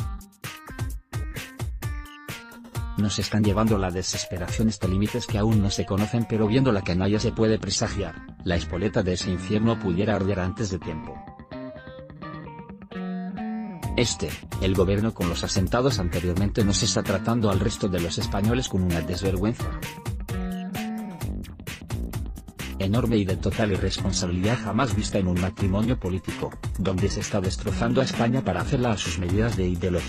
Nos están llevando la desesperación hasta límites que aún no se conocen pero viendo la canalla se puede presagiar, la espoleta de ese infierno pudiera arder antes de tiempo. Este, el gobierno con los asentados anteriormente nos está tratando al resto de los españoles con una desvergüenza enorme y de total irresponsabilidad jamás vista en un matrimonio político, donde se está destrozando a España para hacerla a sus medidas de ideología